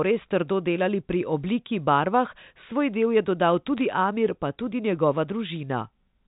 res trdo delali pri obliki, barvah, svoj del je dodal tudi Amir, pa tudi njegova družina.